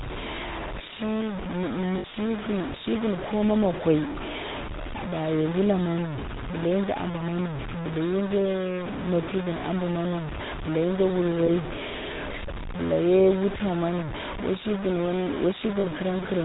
Shi, mi shi gin koma ma koi. Ba ye wula mani, bla yinge ambo mani, bla yinge noki gin amvo mani bla yinge wurwoi, bla ye wutaumani woshi gin kringkring